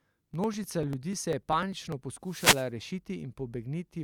Množica ljudi se je panično poskušala rešiti in pobegniti